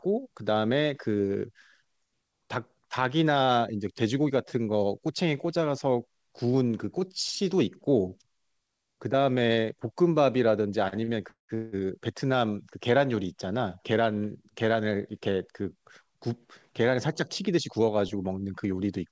그다음에 그 닭, 닭이나 이제 돼지고기 같은 거 꼬챙이 꽂아서 구운 그 꼬치도 있고 그다음에 볶음밥이라든지 아니면 그 베트남 그 계란 요리 있잖아. 계란 계란을 이렇게 그 굽, 계란을 살짝 튀기듯이 구워가지고 먹는 그 요리도